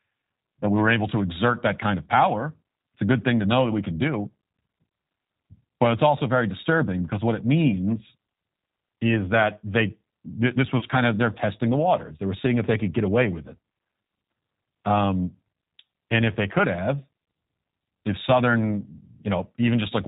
that we were able to exert that kind of power. It's a good thing to know that we can do. But it's also very disturbing because what it means is that they th- this was kind of they're testing the waters. They were seeing if they could get away with it. Um, and if they could have, if Southern, you know, even just like